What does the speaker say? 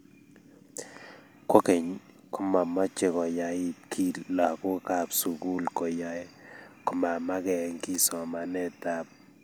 kogeny, komamache koyait kiiy lagookab sugul koyae komamage kiiy somanetab